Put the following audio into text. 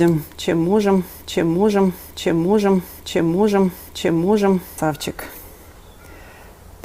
чем можем, красавчик